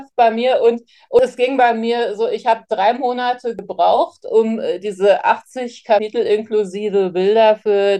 bei mir und, und es ging bei mir so, ich habe drei Monate gebraucht, um äh, diese 80 Kapitel inklusive Bilder für